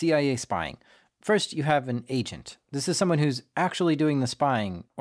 CIA spying. First, you have an agent. This is someone who's actually doing the spying or